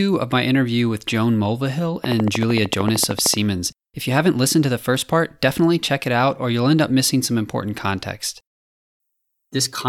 two of my interview with Joan Mulvihill and Julia Jonas of Siemens. If you haven't listened to the first part, definitely check it out, or you'll end up missing some important context. This